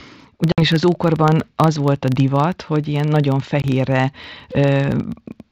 ugyanis az ókorban az volt a divat, hogy ilyen nagyon fehérre ö,